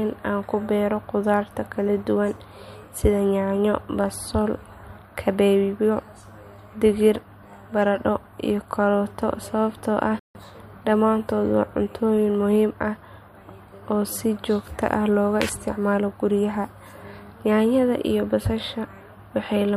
in aan ku beero khudaar kala duwan sida yaanyo, basal, kabeebyo, digir, baradho iyo karootada sababtoo ah dhammaantood waa cuntooyin muhiim ah oo si joogto ah looga isticmaalo guryaha. Yaanyada iyo basasha waxay